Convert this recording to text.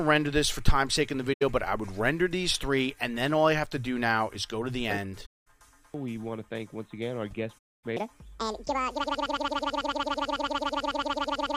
to render this for time's sake in the video, but I would render these three, and then all I have to do now is go to the end. We want to thank once again our guest, Mehta, And give, uh, give